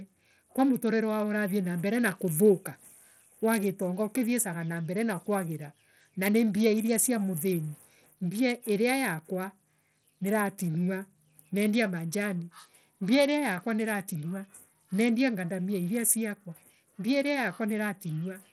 ka muturire wao urathie na mbere na kuvuruka wa gitonga ukithiesaga na mbere na kuagira. Na ni mbia iria cia muthiini. Mbia iria yakwa niratinua nendia manjani mbia iria yakwa niratinua nendia ngandamia iria ciakwa. Mbia iria niratinua